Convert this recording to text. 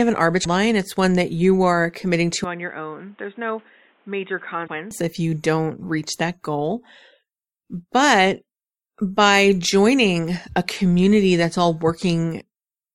of an arbitrary deadline. It's one that you are committing to on your own. There's no major consequence if you don't reach that goal. But by joining a community that's all working